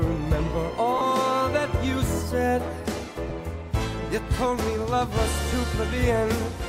remember all that you said You told me love was stupid and